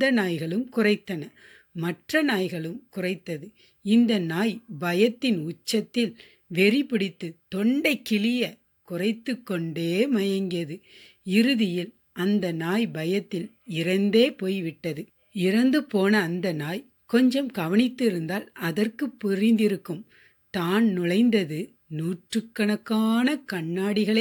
நாய்களும் குறைத்தன மற்ற நாய்களும் குறைத்தது இந்த நாய் பயத்தின் உச்சத்தில் வெறி பிடித்து தொண்டை கிளிய குறைத்து கொண்டே மயங்கியது இறுதியில் அந்த நாய் பயத்தில் இறந்தே போய்விட்டது இறந்து போன அந்த நாய் கொஞ்சம் கவனித்து இருந்தால் அதற்கு புரிந்திருக்கும் தான் நுழைந்தது நூற்றுக்கணக்கான கண்ணாடிகளை